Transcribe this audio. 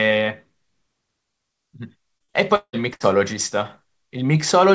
Mm. E poi c'è il mixologist. Il mixologist